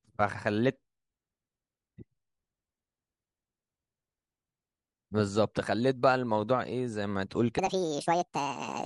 فخلت بالظبط خليت بقى الموضوع ايه زي ما تقول كده في شوية آه،